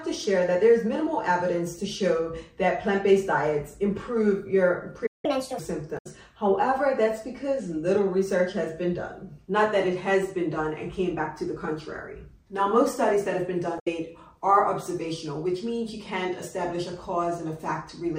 to share that there's minimal evidence to show that plant-based diets improve your premenstrual symptoms. However, that's because little research has been done. Not that it has been done and came back to the contrary. Now, most studies that have been done date are observational, which means you can't establish a cause and effect